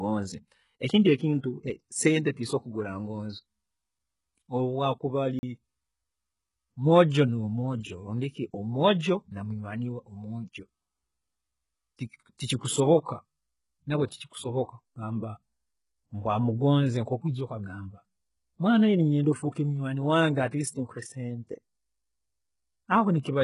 engoonzi. Ekintu ekindi sente tizisobola kugura engoonzi, obu akuba ari mwoojo n'omwoojo rundi ki omwoojo na munywaani we omwoojo, tiki tikikusoboka nabwe tikikusoboka kugamba ngu amugonza nkoku oija okagambe ngu mwaana iwe ninyenda ofuuke munywaani wange hakire nkuhe sente, aho nikiba